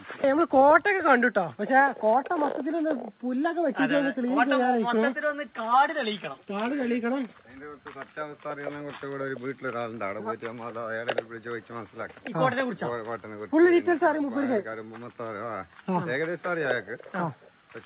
നമ്മള് കോട്ടയൊക്കെ കണ്ടുട്ടോ പക്ഷെ കോട്ട മൊത്തത്തിൽ ഒന്ന് പുല്ലൊക്കെ വെട്ടിട്ട് ക്ലീൻ ചെയ്യാൻ കാട് തെളിയിക്കണം കാട് തെളിയിക്കണം അറിയാം ഏകദേശം അറിയാം അയാൾക്ക് പക്ഷെ